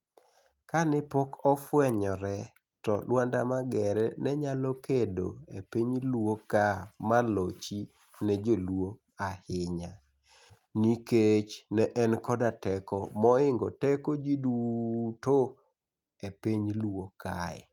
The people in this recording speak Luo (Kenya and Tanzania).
Kane pok ofwenyore to Lwanda Magere ne nyalo kedo e piny Luo ka ma lochi ne jo Luo ahinya. Nikech ne en koda teko mohingo teko ji duto e piny Luo kae.